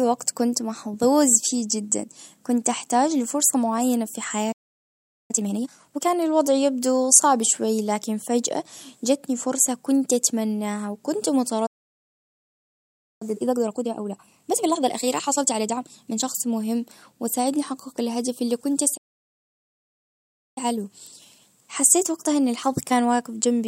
وقت كنت محظوظ فيه جدا. كنت احتاج لفرصة معينة في حياتي المهنية. وكان الوضع يبدو صعب شوي لكن فجأة جتني فرصة كنت اتمناها وكنت متردد اذا اقدر اخذها او لا. لكن اللحظة الاخيرة حصلت على دعم من شخص مهم. وساعدني احقق الهدف اللي كنت اسعى له حسيت وقتها ان الحظ كان واقف جنبي